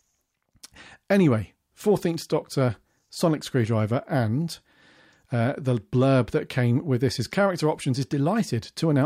anyway, fourteenth Doctor, Sonic Screwdriver, and uh, the blurb that came with this is Character Options is delighted to announce